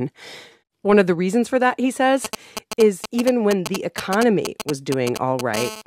One of the reasons for that, he says, is even when the economy was doing all right